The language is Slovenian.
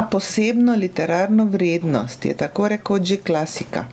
posebno literarno vrednost, je takorekoč že klasika?